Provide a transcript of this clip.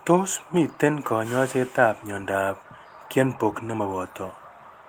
Tos miten kanyaiset ab myondab Kienbock nemoboto